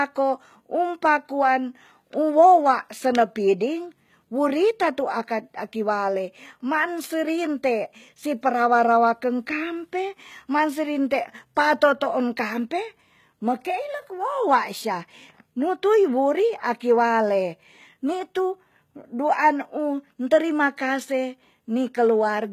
lako um pakuan u wo wa senepiding wuru ta tu akat aki wale maan sirinte si perawa rawa keng kampe man sirinte pa totoon kampe ma keilek wowa sya nutui wuri aki wale. nitu duan ung terima kase ni keluargga